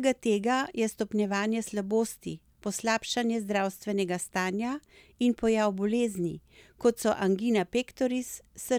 tega je stopnjevanje slabosti, poslabšanje zdravstvenega stanja in pojav bolezni, kot so angina pektoris,